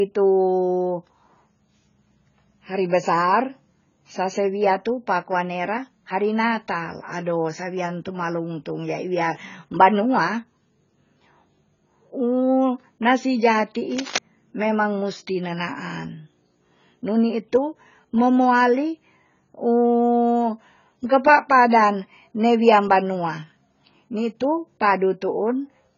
witu hari besar, sa se wia tu pakua nera hari natal. ado sa wian tumaluntung yai wia banu nasi ja ti'i memang musti nena an. nu ni itu memoali kepak padan ne wian banua. ni tu padu tuun